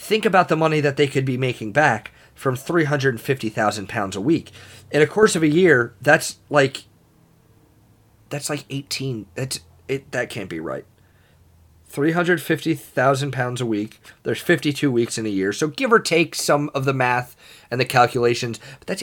think about the money that they could be making back from 350,000 pounds a week. In a course of a year, that's like that's like 18 that's it that can't be right. 350,000 pounds a week. There's 52 weeks in a year. So give or take some of the math and the calculations, but that's